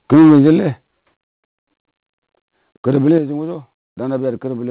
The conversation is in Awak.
king kʊ kɔ shɪn lɛ koralbɛrɛn shɛ shm iɪng wʊshɔ dang nanain yadi karal bɔrɔ